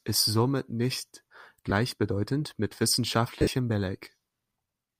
ist somit nicht gleichbedeutend mit wissenschaftlichem Beleg.